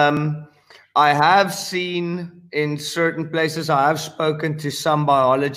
um, I have seen in certain places, I have spoken to some biologists